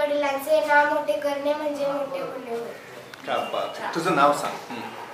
वडिलांचे नाव मोठे करणे म्हणजे मोठे होणे तुझं नाव सांग